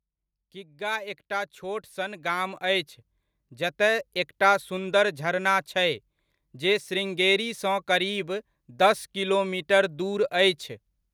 किग्गा एकटा छोट सन गाम अछि, जतय एकटा सुंदर झरना छै, जे श्रृंगेरीसँ करीब दस किलोमीटर दूर अछि।